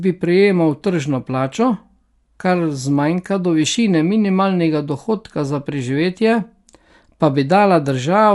bi prejemal tržno plačo, kar zmanjka do višine minimalnega dohodka za preživetje, pa bi dala država